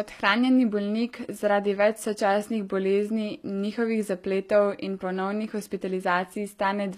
Podhranjeni bolnik zaradi več sočasnih bolezni, njihovih zapletov in ponovnih hospitalizacij stane